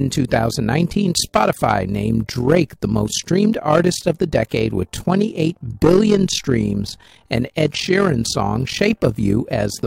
2019, Spotify named Drake the most streamed artist of the decade with 28 billion streams and Ed Sheeran's song Shape of You as the